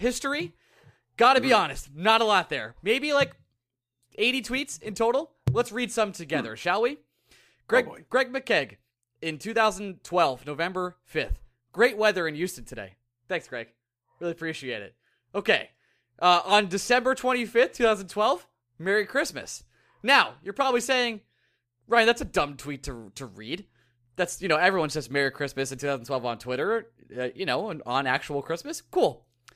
history. Gotta be mm. honest, not a lot there. Maybe like 80 tweets in total. Let's read some together, mm. shall we? Greg oh Greg McKegg in 2012, November 5th. Great weather in Houston today. Thanks, Greg. Really appreciate it. Okay. Uh, on December 25th, 2012, Merry Christmas. Now, you're probably saying, Ryan, that's a dumb tweet to, to read. That's, you know, everyone says Merry Christmas in 2012 on Twitter, uh, you know, on, on actual Christmas. Cool.